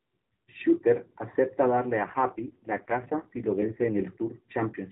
Shooter acepta darle a Happy la casa si lo vence en el Tour Championship.